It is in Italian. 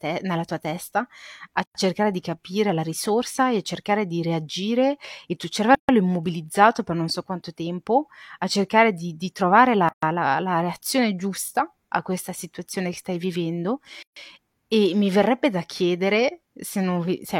te- nella tua testa a cercare di capire la risorsa e a cercare di reagire, il tuo cervello immobilizzato per non so quanto tempo, a cercare di, di trovare la, la, la reazione giusta a questa situazione che stai vivendo e mi verrebbe da chiedere, se non, vi, cioè,